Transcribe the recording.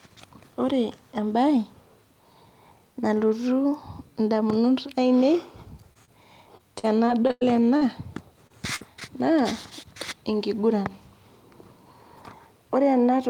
Wore embaye nalotu indamunot aiinei, tenadol ena naa enkiguran. Wore ena